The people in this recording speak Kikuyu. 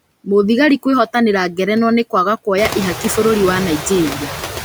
Mũthigari kwĩhotanĩra ngerenwa nĩkwaga kwoya ihaki bũrũri wa Nigeria